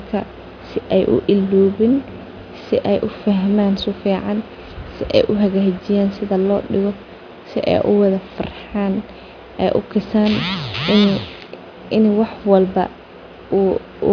si ay u ilowin si ay ufahman si fican si ay uwada farxan su fican si ay uhagajiyan si ay uwadafrxan ay u kasan wax walbo